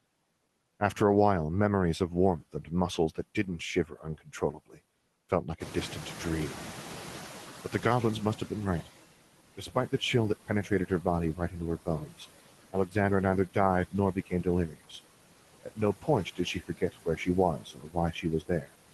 After a while, memories of warmth and muscles that didn't shiver uncontrollably felt like a distant dream. But the goblins must have been right. Despite the chill that penetrated her body right into her bones, Alexandra neither died nor became delirious. At no point did she forget where she was or why she was there,